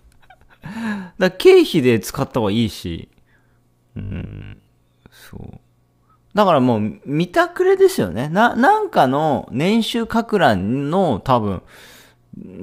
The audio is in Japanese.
だ経費で使った方がいいしうんそうだからもう見たくれですよねななんかの年収かく欄の多分